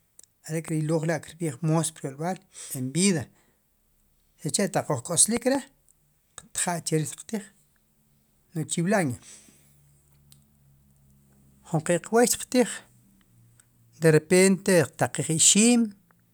are'k'ri ylooj la'kir b'iij, moos pu ryolb'al en vida sicha'ataw uj k'oslik, re'qtja' che ri xtiqtiij, no'j chi wla' ne junqe'q wooy xtiqtiij, derrepente xtiq taqiij ixim,